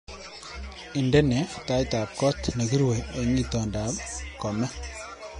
Indenee taitab kot nekirue eng itondoab komee